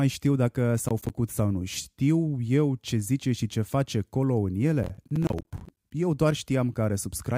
știu dacă s-au făcut sau nu. Știu eu ce zice și ce face Colo în ele? Nope. Eu doar știam că are subscriber